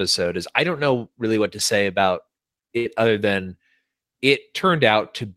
episode is I don't know really what to say about it other than it turned out to